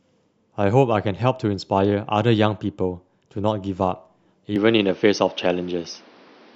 I hope I can help to inspire other young people to not give up even in the face of challenges